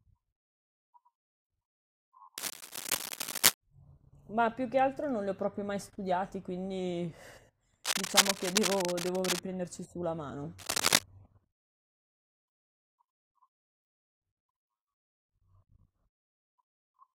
Ma più che altro non li ho proprio mai studiati, quindi diciamo che devo, devo riprenderci sulla mano.